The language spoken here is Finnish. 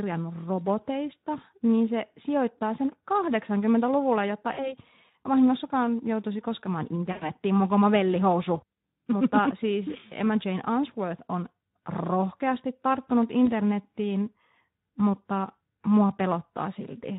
kirjan roboteista, niin se sijoittaa sen 80-luvulla, jotta vahingossakaan joutuisi koskemaan internettiin, mokoma vellihousu. Mutta siis Emma Jane Answorth on rohkeasti tarttunut internettiin, mutta mua pelottaa silti.